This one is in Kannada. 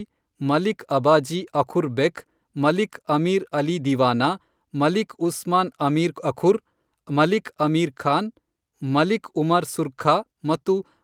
ಮಲಿಕ್ ಅಬಾಜಿ ಅಖುರ್ ಬೆಕ್, ಮಲಿಕ್ ಅಮೀರ್ ಅಲಿ ದಿವಾನಾ, ಮಲಿಕ್ ಉಸ್ಮಾನ್ ಅಮೀರ್ ಅಖುರ್, ಮಲಿಕ್ ಅಮೀರ್ ಖಾನ್, ಮಲಿಕ್ ಉಮರ್ ಸುರ್ಖಾ ಮತ್ತು